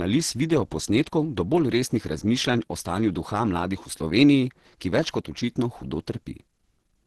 analiz video posnetkov do bolj resnih razmišljanj o stanju duha mladih v Sloveniji, ki več kot očitno hudo trpi.